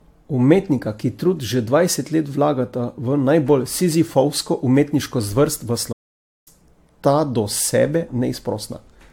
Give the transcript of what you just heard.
Umetnika, ki trud že dvajset let vlagata v najbolj sizifovsko umetniško zvrst v sta do sebe neizprosna.